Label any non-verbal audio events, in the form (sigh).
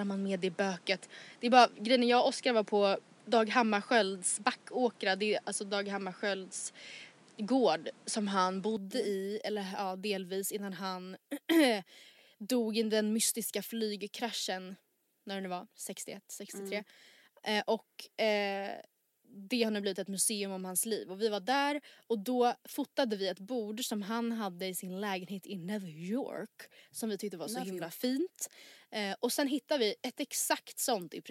man med det böket? Det är bara, grejen jag och Oskar var på Dag Hammarskjölds backåkra, det är alltså Dag Hammarskjölds gård som han bodde mm. i, eller ja, delvis innan han (clears throat) dog i den mystiska flygkraschen när det nu var, 61, 63. Mm. Eh, och eh, det har nu blivit ett museum om hans liv och vi var där och då fotade vi ett bord som han hade i sin lägenhet i New York som vi tyckte var så himla fint. Eh, och sen hittade vi ett exakt sånt i